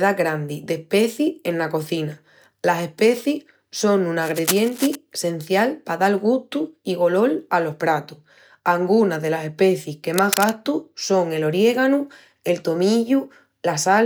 grandi d'especis ena cozina. Las especis son un agredienti sencial pa dal gustu i golol alos pratus. Angunas delas especis que más gastu son el oriéganu, el tomillu, la